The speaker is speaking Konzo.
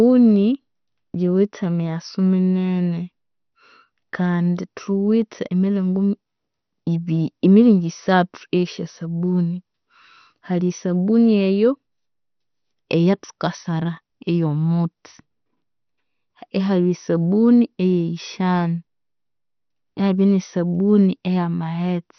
Esabuni yuwithe mighasu minene kandi thuwithe emiringo ibi- emiringi isathu esya eyesabuni. Hali esabuni eyo eyathukasara eyomuthi, ihabya esabuni eyeyishanu, ihabya nesabuni eyamaghetse.